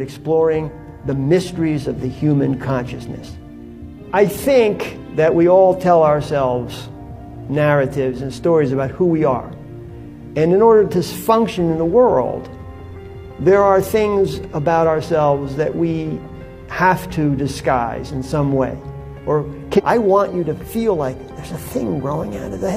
exploring the mysteries of the human consciousness. I think that we all tell ourselves narratives and stories about who we are. And in order to function in the world, there are things about ourselves that we have to disguise in some way, or I want you to feel like there's a thing growing out of the